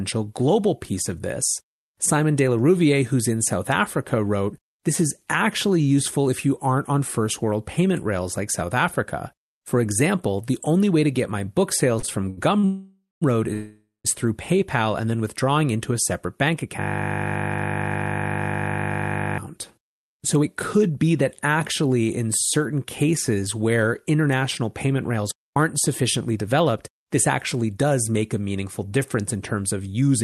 global piece of this. Simon de la Rouviere, who's in South Africa, wrote this is actually useful if you aren't on first world payment rails like South Africa. For example, the only way to get my book sales from Gumroad is through PayPal and then withdrawing into a separate bank account. account. So it could be that actually, in certain cases where international payment rails aren't sufficiently developed, this actually does make a meaningful difference in terms of using